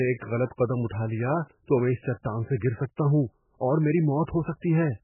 ایک غلط قدم اٹھا لیا تو میں اِس چٹان سے گر سکتا ہوں اور میری موت ہو سکتی ہے۔